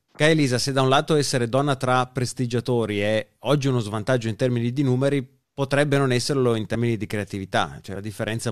Ok Elisa, se da un lato essere donna tra prestigiatori è oggi uno svantaggio in termini di numeri, potrebbe non esserlo in termini di creatività, cioè la differenza